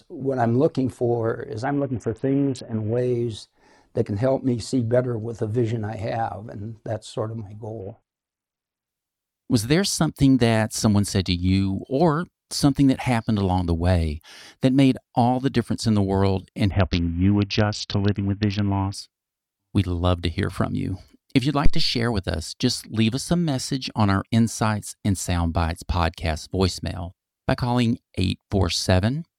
what I'm looking for is I'm looking for things and ways that can help me see better with the vision I have. And that's sort of my goal. Was there something that someone said to you or something that happened along the way that made all the difference in the world in helping you adjust to living with vision loss? We'd love to hear from you. If you'd like to share with us, just leave us a message on our Insights and Soundbites podcast voicemail by calling 847